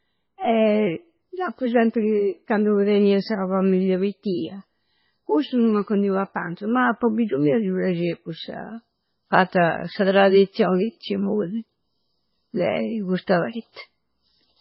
e. D'appu sepri, candu benia sa famiglia pittia. Cussu mancu di pappanta ma, pobbiddu miu di prascia cussa fatta a sa tradizioi chi ci fudi, de custa praitta.